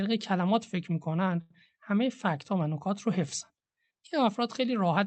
طریق کلمات فکر میکنن همه فکت ها و نکات رو حفظن این افراد خیلی راحت